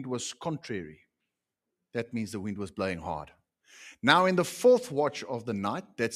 was contrary. That means the wind was blowing hard. Now, in the fourth watch of the night, that's